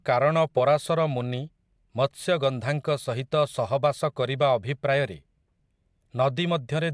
କାରଣ ପରାଶର ମୁନି ମତ୍ସ୍ୟଗନ୍ଧାଙ୍କ ସହିତ ସହବାସ କରିବା ଅଭିପ୍ରାୟରେ ନଦୀମଧ୍ୟରେ